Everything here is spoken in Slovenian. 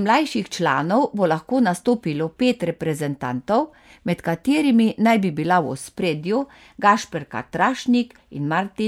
mlajših članov bo lahko nastopilo pet reprezentantov, med katerimi naj bi bila v ospredju Gašper Katrašnik in Martin